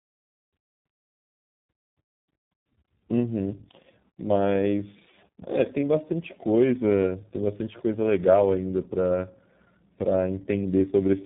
Uhum. Mas é, tem bastante coisa, tem bastante coisa legal ainda pra para entender sobre esse